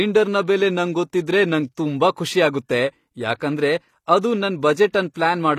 ಸಿಲಿಂಡರ್ನ ಬೆಲೆ ನಂಗ್ ಗೊತ್ತಿದ್ರೆ ನಂಗ್ ತುಂಬಾ ಖುಷಿಯಾಗುತ್ತೆ ಯಾಕಂದ್ರೆ ಅದು ನನ್ ಬಜೆಟ್ ಅನ್ ಪ್ಲಾನ್